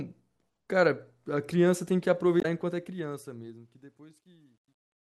cara, a criança tem que aproveitar enquanto é criança mesmo, que depois que, que